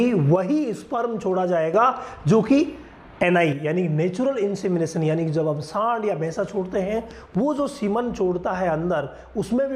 भी वही स्पर्म छोड़ा जाएगा जो कि एन यानी नेचुरल इंसिमिनेशन यानी कि जब हम सांड या भैंसा छोड़ते हैं वो जो सीमन छोड़ता है अंदर उसमें भी